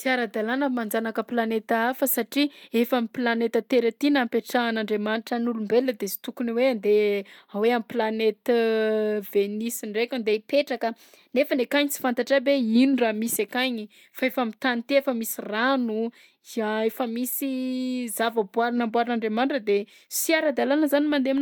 Tsy ara-dalàna ny manjanaka ny planeta hafa satria efa am'planeta tera ty nampetrahan'Andriamanitra ny olombelona de sy tokony hoe handeha hoe am'planète Venus ndraika andeha hipetraka nefany akagny tsy fantatra aby hoe ino raha misy akagny, fa efa am'tany ty efa misy rano efa misy zavaboary namboarin'Andriamanitra de sy ara-dalàna zany ny mandeha